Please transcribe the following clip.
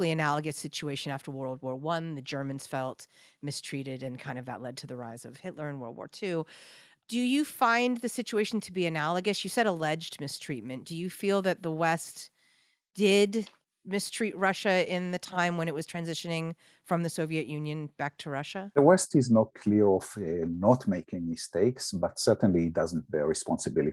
analogous situation after World War One. The Germans felt mistreated, and kind of that led to the rise of Hitler in World War Two. Do you find the situation to be analogous? You said alleged mistreatment. Do you feel that the West did mistreat Russia in the time when it was transitioning from the Soviet Union back to Russia? The West is not clear of uh, not making mistakes, but certainly doesn't bear responsibility